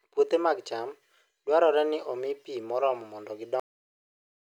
Puothe mag cham dwarore ni omi pi moromo mondo gidong